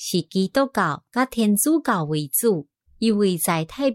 是基督教甲天主教为主，伊位在太